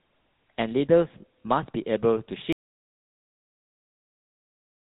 and leaders must be able to shift